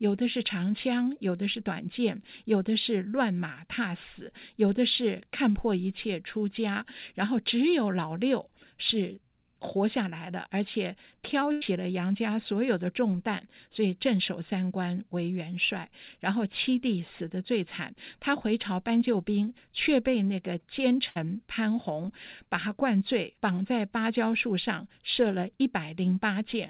有的是长枪，有的是短剑，有的是乱马踏死，有的是看破一切出家。然后只有老六是。活下来了，而且挑起了杨家所有的重担，所以镇守三关为元帅。然后七弟死的最惨，他回朝搬救兵，却被那个奸臣潘弘把他灌醉，绑在芭蕉树上，射了一百零八箭，